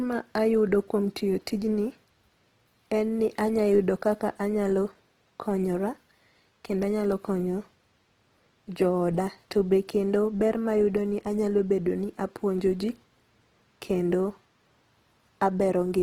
ma ayudo kuom tiyo tijni en ni anya yudo kaka anyalo konyora kendo anyalo konyo jooda to be kendo ber a ayudo ni anyalo bedo ni apuonjo jii kendo abero